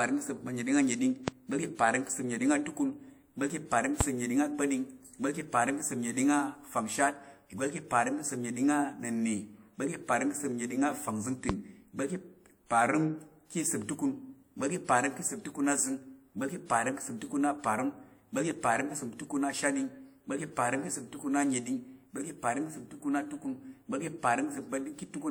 parəm ki səm nəɗing anəɗing. ìgba̱l pa̱ parəm ka̱ ìsəm nnəɗing atukun. ìgba̱l pa̱ parəm ka̱ ìsəm nnəɗing akpa̱ɗing. ìgba̱l pa̱ parəm ka̱ ìsəm nnəɗing "at" afangshat. ìgba̱l pa̱ parəm ka̱ ìsəm nnəɗing anənna̱. ìgba̱l pa̱ parəm ka̱ ìsəm nnəɗing afangzəngtəng. ìgba̱l pa̱ parəm ka̱ ìsəm ntukun. ìgba̱l pa̱ parəm ka̱ ìsəm tukun azəng. ìgba̱l pa̱ parəm ka̱ ìsəm tukun aparəm. ìgba̱l pa̱ parəm ka̱ ìsəm tukun ashatɗing. ìgba̱l pa̱ parəm ka̱ ìsəm tukun anənɗing. ìgba̱l pa̱ parəm ka̱ ìsəm tukun atukun. ìgba̱l pa̱ parəm ka̱ ìsəm tukun